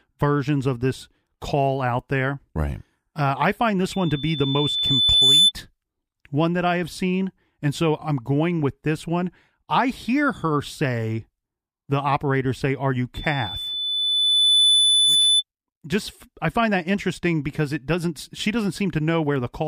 versions of this call out there. Right. Uh, I find this one to be the most complete one that I have seen, and so I'm going with this one. I hear her say, the operator say, "Are you Kath?" Which just I find that interesting because it doesn't. She doesn't seem to know where the call's